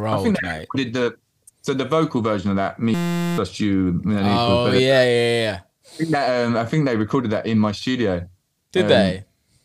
old, I think mate. Did the so the vocal version of that, me plus you. Me and oh yeah, yeah, yeah. I think, that, um, I think, they recorded that in my studio. Did um, they?